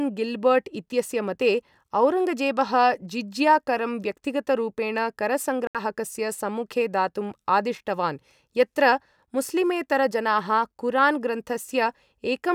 Gilbert इत्यस्य मते, औरङ्गजेबः जिज़्या करं व्यक्तिगतरूपेण, करसंग्राहकस्य सम्मुखे दातुं आदिष्टवान्, यत्र मुस्लिमेतर जनाः कुरान् ग्रन्थस्य एकं